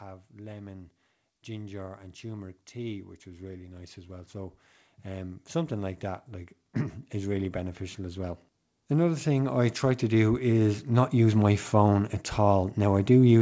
have lemon, ginger, and turmeric tea, which was really nice as well. So um, something like that like is really beneficial as well. Another thing I try to do is not use my phone at all. Now I do use